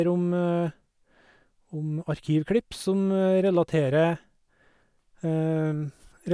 om om arkivklipp som relatere relaterer